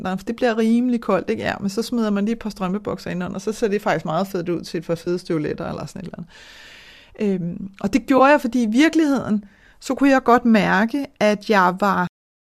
vinteren? For det bliver rimelig koldt, ikke? Ja, men så smider man lige et par strømpebukser ind, og så ser det faktisk meget fedt ud til et par fede støvletter eller sådan et eller andet. Øhm, og det gjorde jeg, fordi i virkeligheden, så kunne jeg godt mærke, at jeg var,